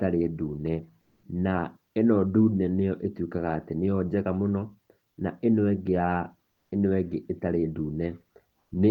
ĩtarĩ ndune. Na ino ndune nĩyo ĩtuĩkaga atĩ nĩyo njega mũno na ino ingĩ itarĩ ndune nĩ